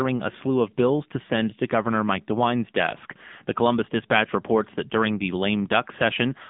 a slew of bills to send to Governor Mike DeWine's desk. The Columbus Dispatch reports that during the lame duck session,